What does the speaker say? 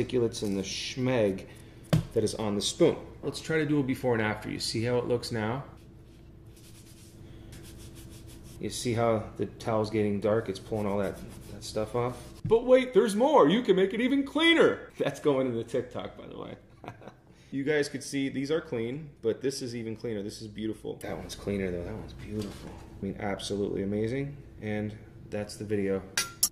particulates and the schmeg that is on the spoon. Let's try to do a before and after. You see how it looks now? You see how the towel's getting dark? It's pulling all that, that stuff off. But wait, there's more. You can make it even cleaner. That's going in the TikTok, by the way. you guys could see these are clean, but this is even cleaner. This is beautiful. That one's cleaner though. That one's beautiful. I mean, absolutely amazing. And that's the video.